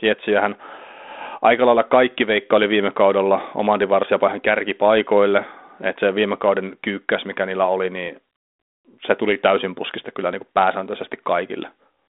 Jetsiähän aika lailla kaikki veikkaili viime kaudella oman divarsia ihan kärkipaikoille, että se viime kauden kyykkäys, mikä niillä oli, niin se tuli täysin puskista kyllä niin kuin pääsääntöisesti kaikille.